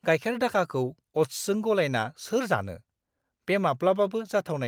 गाइखेर-दाखाखौ अ'ट्सजों गलायना सोर जानो? बे माब्लाबाबो जाथावनाय